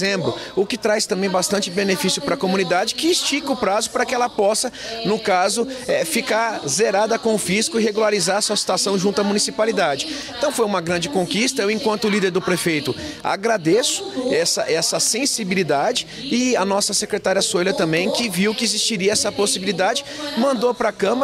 dezembro, o que traz também bastante benefício para a comunidade, que estica o prazo para que ela possa, no caso, é, ficar zerada com o fisco e regularizar a sua situação junto à municipalidade. Então foi uma grande conquista. Eu, enquanto líder do prefeito, agradeço essa, essa sensibilidade e a nossa secretária Soilha também, que viu que existiria essa possibilidade, mandou para a Câmara,